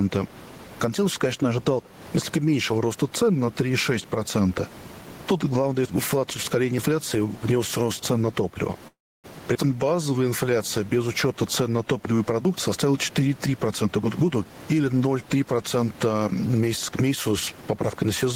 Консенсус, конечно, ожидал несколько меньшего роста цен на 3,6%. Тут главный вклад в ускорение инфляции внес рост цен на топливо. При этом базовая инфляция без учета цен на топливо и продукт составила 4,3% год к году или 0,3% месяц к месяцу с поправкой на